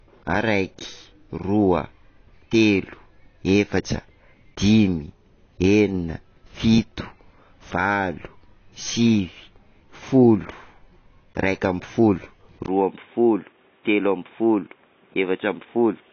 araiky, roa, telo, efatra, dimy, enina, fito, valo, sivy, folo, raika amby folo, roa amby folo, telo amby folo, efatra amby folo,